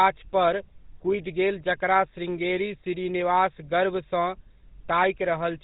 गाछ पर कूदि गेल जकरा श्रृंगेरी श्रीनिवास गर्वसँ ताकि रहल